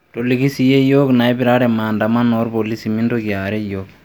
toliki siiyie iyiook naipirare maandamano oo ilpolisi mintoki aare iyiok